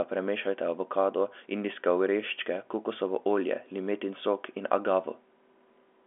premešajte avokado, indijske oreščke, kokosovo olje, limetin sok in agavo.